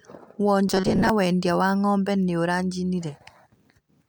Wanjoria wa wendĩa wa ngo´mbe nĩ ũranjinire